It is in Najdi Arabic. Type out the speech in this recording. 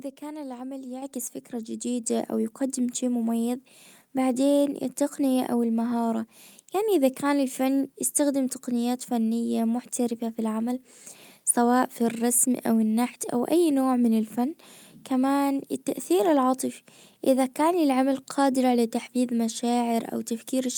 اذا كان العمل يعكس فكرة جديدة او يقدم شي مميز. بعدين التقنية او المهارة. يعني اذا كان الفن يستخدم تقنيات فنية محترفة في العمل. سواء في الرسم او النحت او اي نوع من الفن كمان التأثير العاطفي اذا كان العمل قادر على تحريك مشاعر او تفكير